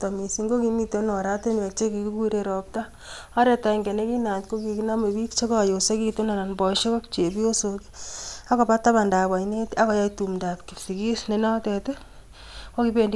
missing, kokimiten oratinwek chekikuur en roptaa, oret agenge nekinaayat kokikinome bik chekoyosekitun, anan boisiek ak chepyoosok akobo tabandab ainet. Ak koyai tumdoo kipsigis, nenotet kokibendii